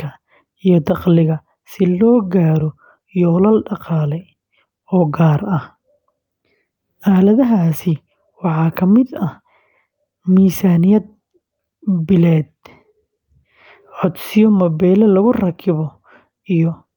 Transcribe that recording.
iyo dakhliga si loo gaaro yoolal dhaqaale oo gaar ah. Aaladahaasi waxaa ka mid ah miisaaniyad billeed, codsiyo mobilada lagu rakibo